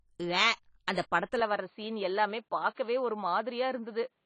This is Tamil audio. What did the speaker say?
உவ்வே! அந்த படத்துல வர்ற சீன் எல்லாம் பார்க்கவே ஒரு மாதிரியா இருந்தது.